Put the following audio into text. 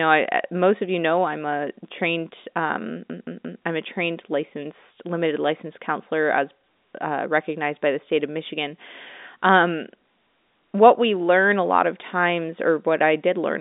know I, uh, most of you know i'm a trained um, i'm a trained licensed limited licensed counselor as uh, recognized by the state of michigan um, what we learn a lot of times, or what I did learn